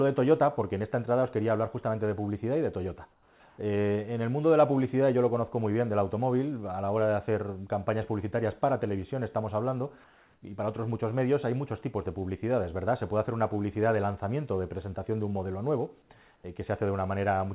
de Toyota porque en esta entrada os quería hablar justamente de publicidad y de Toyota. Eh, en el mundo de la publicidad, yo lo conozco muy bien del automóvil, a la hora de hacer campañas publicitarias para televisión, estamos hablando, y para otros muchos medios, hay muchos tipos de publicidades, ¿verdad? Se puede hacer una publicidad de lanzamiento, de presentación de un modelo nuevo, eh, que se hace de una manera